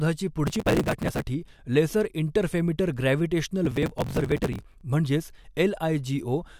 शोधाची पुढची पायरी गाठण्यासाठी laser interferometer gravitational wave observatory म्हणजेच एलआयजीओ